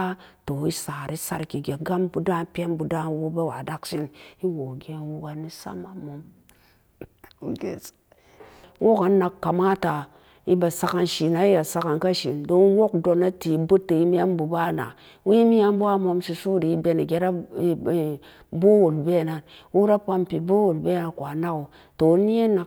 toesari sorkige gambu da'an penbu do'an wobewe narshin ewo geen wugani sama mum wogan nag kamata ebe saggan shien iya sagganka shien don wuk donate pbete emembu bana wemiyanbo amomsi su'uri ebenigera bohole benan wora pampi bohole bee akua nago to inye